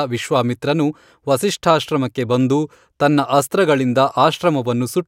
ವಿಶ್ವಾಮಿತ್ರನು ವಸಿಷ್ಠಾಶ್ರಮಕ್ಕೆ ಬಂದು ತನ್ನ ಅಸ್ತ್ರಗಳಿಂದ ಆಶ್ರಮವನ್ನು